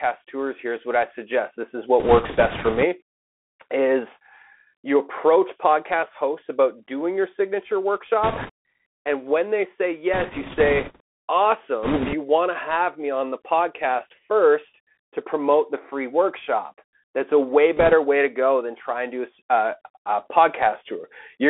tours, here's what I suggest. This is what works best for me is you approach podcast hosts about doing your signature workshop and when they say yes, you say, awesome. Do you want to have me on the podcast first to promote the free workshop? That's a way better way to go than try and do a, a, uh, a podcast tour. You're